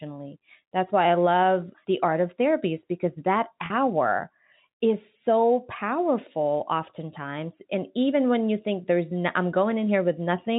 That's why I love the art of therapies because that hour is so powerful oftentimes. And even when you think there's, no, I'm going in here with nothing,